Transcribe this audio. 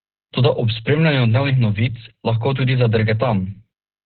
Toda ob spremljanju dnevnih novic lahko tudi zadrgetam.